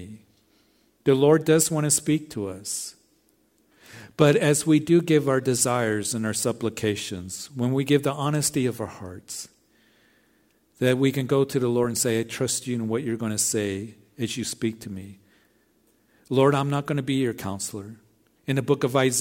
The Lord does want to speak to us. But as we do give our desires and our supplications, when we give the honesty of our hearts, that we can go to the Lord and say, I trust you in what you're going to say as you speak to me. Lord, I'm not going to be your counselor in the book of